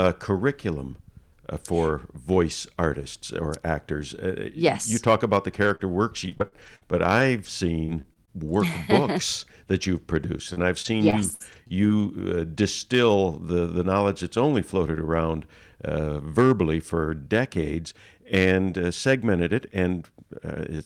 a curriculum uh, for voice artists or actors. Uh, yes. You talk about the character worksheet, but but I've seen workbooks that you've produced, and I've seen yes. you you uh, distill the the knowledge that's only floated around uh, verbally for decades and uh, segmented it, and uh, it's